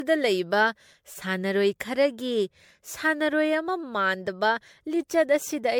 ꯂꯩꯕ ꯁꯥꯟꯅꯔꯣꯏ ꯈꯔꯒꯤ ꯁꯥꯟꯅꯔꯣꯏ ꯑꯃ ꯃꯥꯟꯗꯕ ꯂꯤꯆꯠ ꯑꯁꯤꯗ